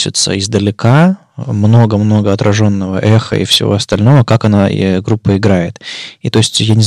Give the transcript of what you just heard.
издалека много-много отраженного эха и всего остального, как она и э, группа играет. И то есть, я не